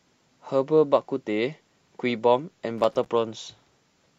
Herbal Bak Ku Teh Kuih Bom and Butter Prawns